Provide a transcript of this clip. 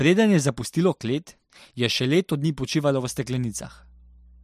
Preden je zapustilo klet, je še leto dni počivalo v steklenicah.